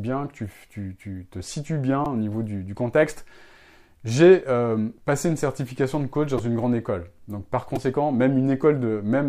bien, que tu, te situes bien au niveau du contexte, j'ai euh, passé une certification de coach dans une grande école. Donc par conséquent, même une école même